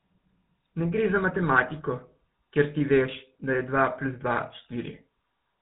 Ne gre za matematiko, kjer ti veš, da je dva plus dva štiri.